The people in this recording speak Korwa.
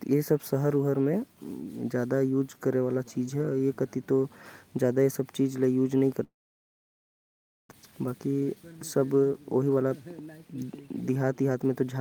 ए सब सहर कति ज्यादा इस्तेमाल